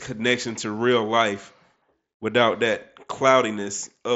connection to real life without that cloudiness of